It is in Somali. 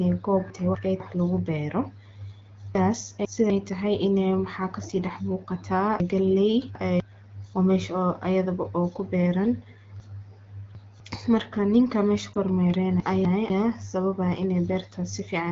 inaay tahay goob wax lagu beero sidaas aay tahay waxaa kasii dex muuqata galeey oo meesha ayadaba ku beeran, marka ninka meesha kor meeranayo ayaa sababaaya inaay beerta sifican